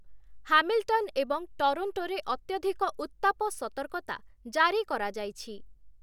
Hamilton ଏବଂ ଟରୋଣ୍ଟୋରେ ଅତ୍ୟଧିକ ଉତ୍ତାପ ସତର୍କତା ଜାରି କରାଯାଇଛି ।